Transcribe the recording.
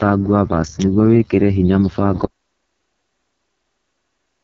ta guavas nĩguo wĩkĩre hinya mũbango